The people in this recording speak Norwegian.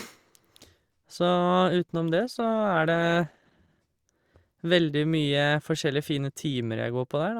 Så utenom det så er det veldig mye forskjellige fine timer jeg går på der,